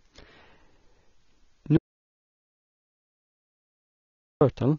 Turtle